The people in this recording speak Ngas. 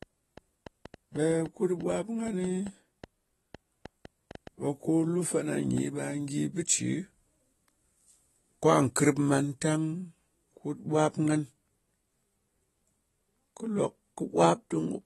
ɓe kut kɨ ɓwap ngai, ɓe ko lu fana nyi, ɓe nga gyi bɨ ce kwa kɨrp mantang kut ɓwap ngan. Kɨ lok kɨ ɓwap dung, kɨ